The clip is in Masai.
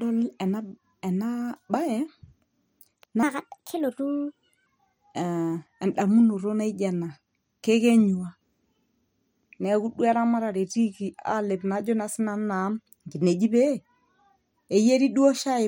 ena, ena baye naa ka kelotu eh endamunoto naijo ena kekenyua neeku duo eramatare etiiki alep naa ajo naa sinanu naa nkinejik pee eyieri duo shai